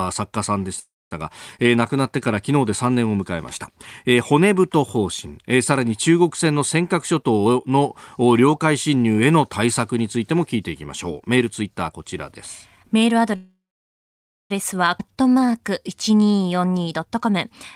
あ作家さんでしたが、えー、亡くなってから昨日で3年を迎えました、えー、骨太方針、えー、さらに中国船の尖閣諸島の領海侵入への対策についても聞いてていきましょう。メール、ツイッター、こちらです。メールアドレスは、ットマーク 1242.com。